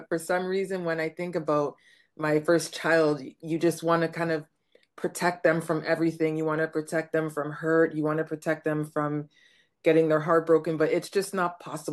for some reason when I think about my first child, you just want to kind of protect them from everything. You want to protect them from hurt, you want to protect them from getting their heart broken, but it's just not possible,